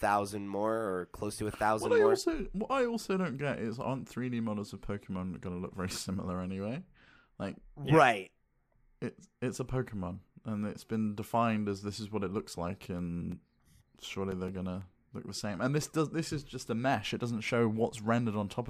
thousand more or close to a thousand what more. I also, what I also don't get is aren't 3D models of Pokemon going to look very similar anyway? Like yeah. right, it's it's a Pokemon, and it's been defined as this is what it looks like, and surely they're gonna look the same. And this does this is just a mesh; it doesn't show what's rendered on top